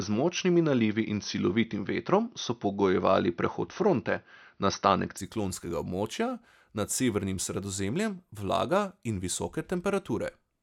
z močnimi nalivi in silovitim vetrom so pogojevali prehod fronte, nastanek ciklonskega območja nad severnim Sredozemljem, vlaga in visoke temperature.